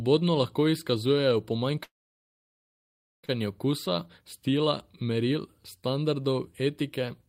Svobodno lahko izkazujejo pomanjkanje okusa, stila, meril, standardov, etike,